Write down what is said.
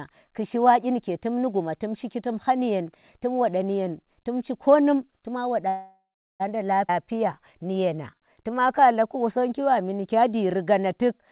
ki shi wa kyi ike tum u guma tu shiki tum hai ye, tum woda niyen tum shi kou tuma wada iye tum shi koum tuma wada lafiya lafiya ni yenan, tuma khala qusanggi wami ni laya siri ghana tuk,